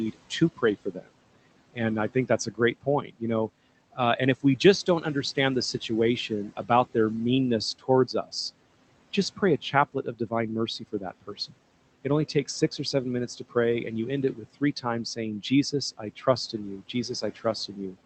to pray for them. And I think that's a great point, you know. Uh, and if we just don't understand the situation about their meanness towards us, just pray a chaplet of divine mercy for that person. It only takes six or seven minutes to pray, and you end it with three times saying, Jesus, I trust in you. Jesus, I trust in you.